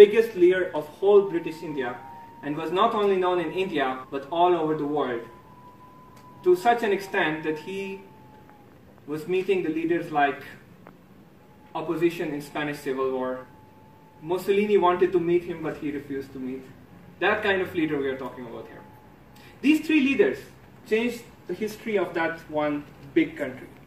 biggest leader of whole British India and was not only known in India, but all over the world. To such an extent that he was meeting the leaders like opposition in Spanish Civil War. Mussolini wanted to meet him, but he refused to meet. That kind of leader we are talking about here. These three leaders changed the history of that one big country.